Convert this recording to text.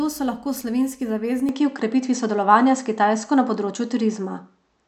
so lahko slovenski zavezniki v krepitvi sodelovanja s Kitajsko na področju turizma?